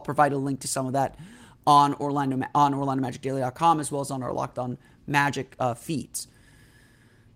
provide a link to some of that on Orlando on OrlandoMagicDaily.com as well as on our Locked On Magic uh, feeds.